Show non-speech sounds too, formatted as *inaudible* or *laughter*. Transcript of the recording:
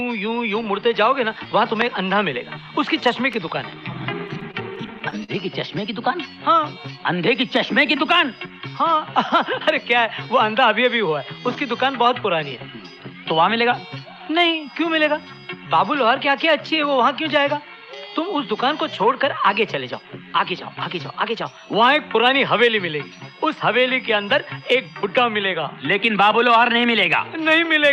यूं यूं मुड़ते जाओगे ना वहाँ तुम्हें अंधा मिलेगा उसकी चश्मे की दुकान है अंधे की चश्मे की दुकान हाँ अंधे की चश्मे की दुकान हाँ *laughs* अरे क्या है वो अंधा अभी अभी हुआ है उसकी दुकान बहुत पुरानी है तो वहाँ मिलेगा नहीं क्यों मिलेगा बाबू लोहार क्या क्या अच्छी है वो वहाँ क्यों जाएगा तुम उस दुकान को छोड़कर आगे चले जाओ आगे जाओ आगे जाओ आगे जाओ वहाँ एक पुरानी हवेली मिलेगी उस हवेली के अंदर एक बुड्ढा मिलेगा लेकिन बाबू लोहार नहीं मिलेगा नहीं मिलेगा